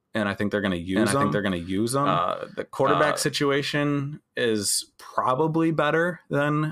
and I think they're going to use them. Uh, the quarterback situation is probably better than